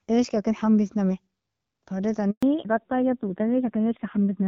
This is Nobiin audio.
Eayshka, ken hamisnami faidatani gatija totani edija ken eayshka hamisnami